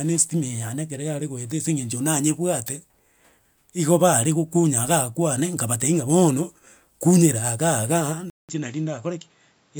na estima eye yane ekero yaregoeta ase eng'encho nanyebwate, igo bare gokunya iga kwane, ngabatebi ng'a bono, kunyere iga iga nainche nari nda koreki,